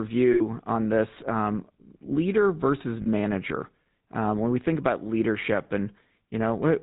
view on this, um, leader versus manager. Um, when we think about leadership, and you know, what,